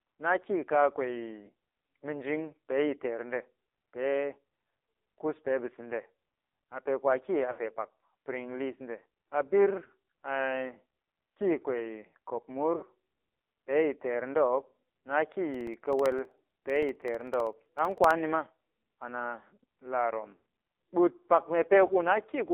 naa ki kaa kwee minjing pee yi teer nde. Pee kus pee bise nde. A pee ku a ki a pee pak piring liis nde. A bir a ki kwee kopmur pee yi teer nde mop. Naa ki yi kawel pee yi teer nde mop. Ɗang kwaan ni ma, an a laa rom. Ɓut pak mee pee ku naa ki ku,